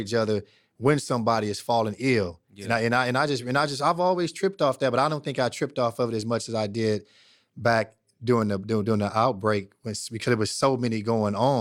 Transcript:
each other when somebody is falling ill. Yeah. And, I, and I and I just and I just I've always tripped off that, but I don't think I tripped off of it as much as I did back during the during, during the outbreak when, because there was so many going on,